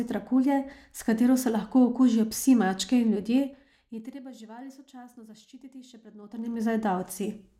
trakulje, s katero se lahko okužijo psi, mačke in ljudje, je treba živali sočasno zaščititi še pred notranjimi zajedavci.